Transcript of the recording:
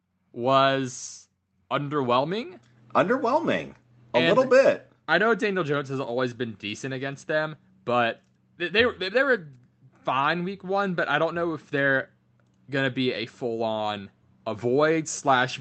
was underwhelming. Underwhelming, a and little bit. I know Daniel Jones has always been decent against them, but they they, they were fine week one, but I don't know if they're gonna be a full on avoid slash